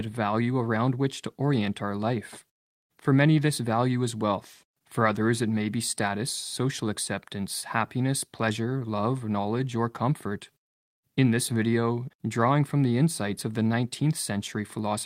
value around which to orient our life. For many, this value is wealth. For others, it may be status, social acceptance, happiness, pleasure, love, knowledge, or comfort. In this video, drawing from the insights of the 19th century philosopher